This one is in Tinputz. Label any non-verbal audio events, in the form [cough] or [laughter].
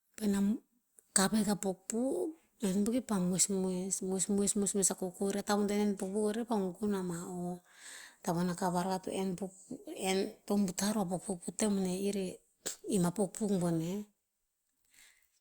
Paena kap ahik a pukpuk, bihaen po kipah moesmoes, moesmoes, moesmoes a kokori. Tavon to enen pukpuk rer pa gogon o ama oh. Tavon a kavar akah to en [unintelligible] to butar o a pukpuk po tem boneh ir he im a pukpuk boneh.